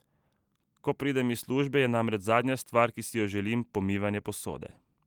Ko pridem iz službe, je namreč zadnja stvar, ki si jo želim, pomivanje posode.